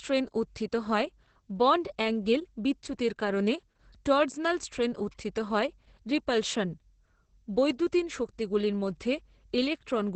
Strain উত্থিত হয় bond angle বিচ্যুতির কারণে টর্জনাল স্ট্রেন উত্থিত হয় রিপালশন। বৈদ্যুতিন শক্তিগুলির মধ্যে ইলেক্ট্রনগুলি